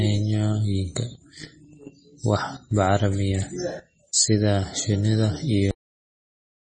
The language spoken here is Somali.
kaneecooyinka wax bacrimiya sida shinnida iyo